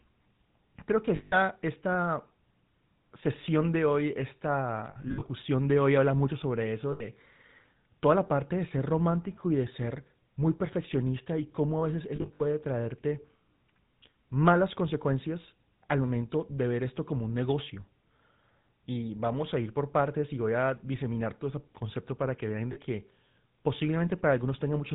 creo que esta, esta sesión de hoy, esta locución de hoy habla mucho sobre eso, de toda la parte de ser romántico y de ser muy perfeccionista y cómo a veces eso puede traerte malas consecuencias al momento de ver esto como un negocio. Y vamos a ir por partes y voy a diseminar todo ese concepto para que vean de que posiblemente para algunos tenga mucho